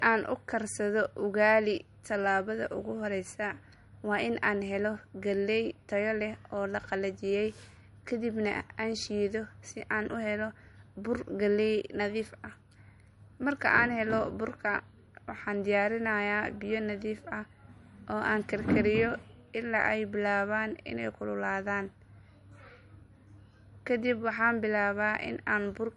aan u karsado ugali tallaabada ugu horreysa waa in aan helo galley tayo leh oo la qalajiyay kadibna aan shiido si aan u helo bur galley nadiif ah. Marka aan helo burka waxaan diyaarinayaa biyo nadiif ah oo aan karkariyo ilaa ay bilaabaan inay kululaadaan. Kadib waxaan bilaabaa in aan